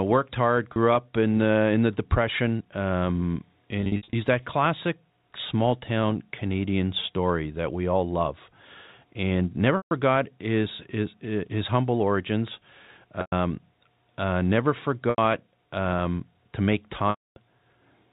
worked hard, grew up in the in the Depression, um, and he's he's that classic small town Canadian story that we all love, and never forgot his his, his humble origins. Um, uh, never forgot um, to make time